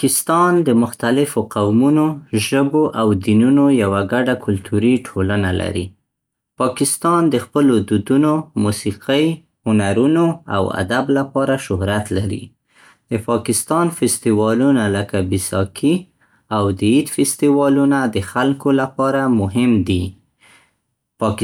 پاکستان د مختلفو قومونو، ژبو او دینونو یوه ګډه کلتوري ټولنه لري. پاکستان د خپلو دودونو، موسیقۍ، هنرونو او ادب لپاره شهرت لري. د پاکستان فستیوالونه لکه بیساکي او د عید فستیوالونه د خلکو لپاره مهم دي.